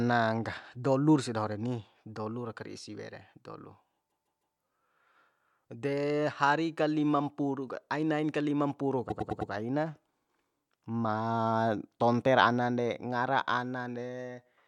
ana dolu sia doho reni dolu ra kari'i siwe re dolu de hari kalimampuru kain ainain ka lima mpuru kaina ma tonter anan de ngara anan de